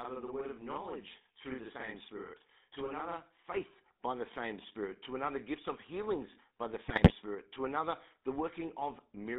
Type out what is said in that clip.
another the word of knowledge through the same Spirit, to another faith by the same Spirit, to another gifts of healings by the same Spirit, to another the working of